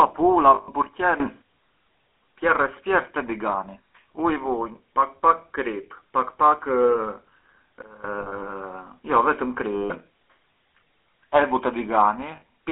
pula përqen prier e sprier te digani, u i vu pak pak krip, pak pak… jo vetëm kripën e e vu te digani